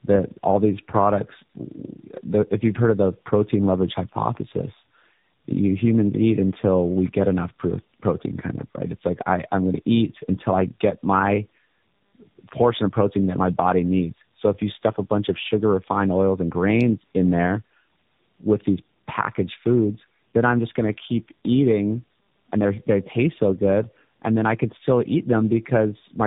that all these products the, if you've heard of the protein leverage hypothesis you humans eat until we get enough protein kind of right it's like I, i'm going to eat until i get my portion of protein that my body needs. So if you stuff a bunch of sugar, refined oils, and grains in there with these packaged foods, then I'm just going to keep eating and they they taste so good. And then I can still eat them because my